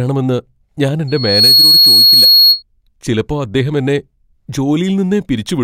വേണമെന്ന് ഞാൻ എന്റെ മാനേജരോട് ചോയ്ക്കില്ല. ചിലപ്പോ അദ്ദേഹം എന്നെ ജോലിയിൽ നിന്നേ പിരിച്ചുവിടും.